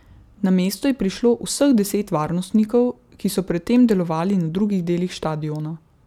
Na mesto je prišlo vseh deset varnostnikov, ki so pred tem delovali na drugih delih štadiona.